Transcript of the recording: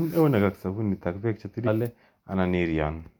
eunek ak sabunit ak bek chetililen ilolei anan iryon.